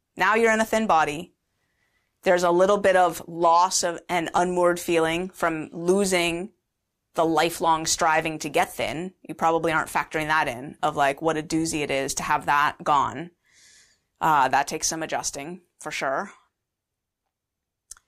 Now you're in a thin body. There's a little bit of loss of an unmoored feeling from losing the lifelong striving to get thin, you probably aren't factoring that in of like what a doozy it is to have that gone. Uh, that takes some adjusting for sure.